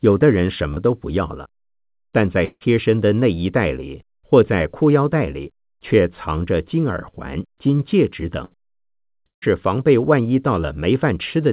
有的人什么都不要了，但在贴身的内衣袋里或在裤腰带里，却藏着金耳环、金戒指等，是防备万一到了没饭吃的